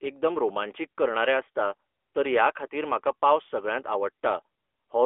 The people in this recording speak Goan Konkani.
एकदम रोमांचीक करणारें आसता तर ह्या खातीर म्हाका पावस सगळ्यांत आवडटा हो